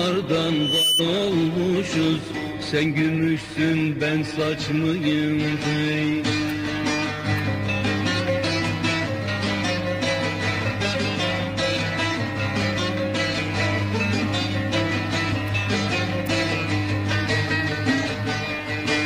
bardan var olmuşuz Sen gümüşsün ben saç mıyım